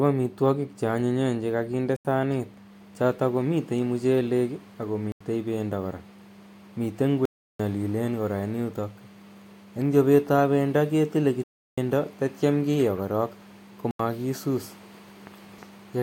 amitwogiik che anyinyen che kakinde saniit, chotok komitei mchelek i ako mitei pendo kora, mitei ngwek nyalileen kora. Eng' chopet ap pendo ketile pendo tatiam kioo korok komakisus. ko